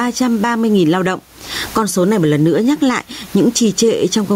330.000 lao động. Con số này một lần nữa nhắc lại những trì trệ trong công